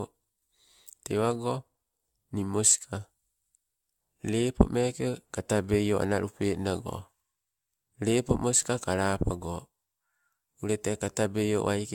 tewago nii moska lepo meeke katabeio analupe nnago, lepo moska kalapago, ule te katabeio waike